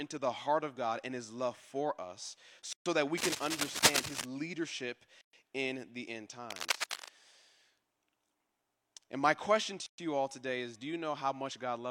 into the heart of God and his love for us so that we can understand his leadership in the end times. And my question to you all today is do you know how much God